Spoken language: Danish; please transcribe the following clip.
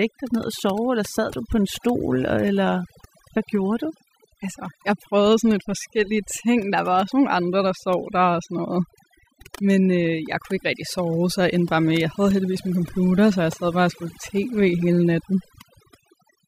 lægge dig ned og sove, eller sad du på en stol, eller hvad gjorde du? Altså, jeg prøvede sådan et forskellige ting. Der var også nogle andre, der sov der og sådan noget. Men øh, jeg kunne ikke rigtig sove, så jeg endte bare med, jeg havde heldigvis min computer, så jeg sad bare og tv hele natten.